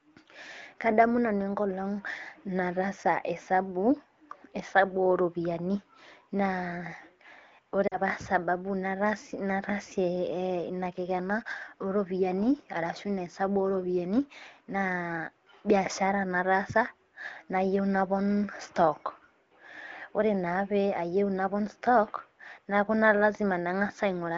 Kadamu nanu enkolong naitaasa esambu oropiyiani .Naa ore apa sababu nataase ina kikena ooropiyiani arashu esambu oropiyiani naa biashara nataasa nayieu naponu stock. Ore naa pee eyeu napon stokc, neeku naa lasima nangas